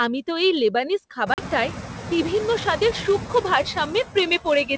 আমি তো এই লেবানিজ খাবারটায় বিভিন্ন স্বাদের সূক্ষ্ম ভারসাম্যের প্রেমে পড়ে